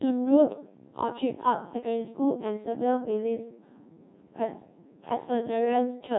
Soon Road Orchid Park Secondary School and Billy's